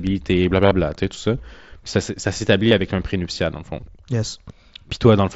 stabilité, blablabla, tu sais, tout ça. Puis ça, s'établit avec un prénuptial, dans le fond. Yes. Puis toi, dans le fond,